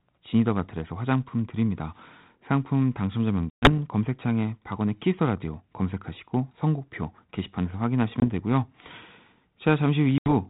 지니더 바틀에서 화장품 드립니다. 상품 당첨자 명단은 검색창에 박원의 키스터 라디오 검색하시고 선곡표 게시판에서 확인하시면 되고요. 자, 잠시 후 2부